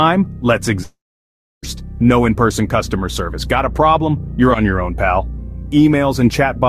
time? Let's examine. First, no in-person customer service. Got a problem? You're on your own, pal. Emails and chatbots